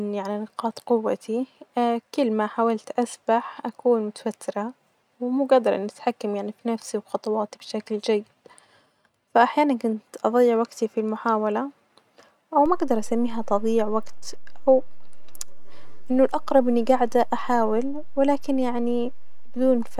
يعني نقاط قوتي كل ما حاولت أسبح أكون متوترة ومو جادرة إني أتحكم في نفسي وخطواتي بشكل جيد.فأحيانا كنت أظيع وجتي في المحاولة أو ما أجدر أسميها تظييع وجت أنه الأجرب إني جاعدة أحاول ولكن يعني بدون